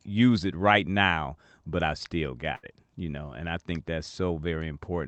use it right now, but I still got it, you know, and I think that's so very important